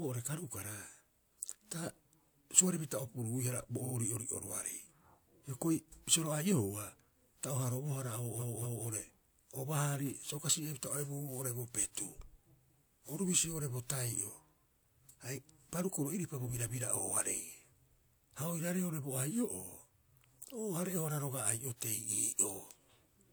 roo'ore karukara ta suaripita opuruuihara bo ori'ori'oroarei. Hioko'i bisio ro ai'ohua ta o harobohara oo'ore obahari sa uka sii'eipita o ebuhuu oo'ore bo petuu. Oru bisi oo'ore bo tai'o, ai, parukoro'iripa oo'ore bo birabira'ooarei. Ha ooiraarei oo'oore bo ai'o'oo, oo hare'ohara roga'a ai'otei ii'oo.